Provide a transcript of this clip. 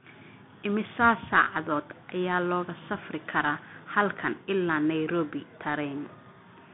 imisa saacadood ayaa looga safri karaa halkan ilaa nairobi tareen